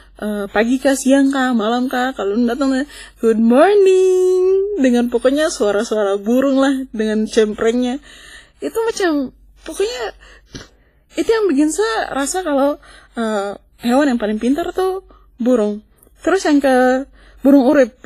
pagi ka siang ka malam ka kalo dong datang tu nan de good morning dengan pokonya suara suara burunglah dengan cemprengnya itu macam pokoknya itu yang bikin sa rasa kalo hewan yang paling pintar tu burung trus yang ke burung urip